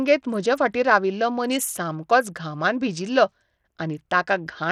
रांगेंत म्हजे फाटीं राविल्लो मनीस सामकोच घामान भिजील्लो आनी ताका घाण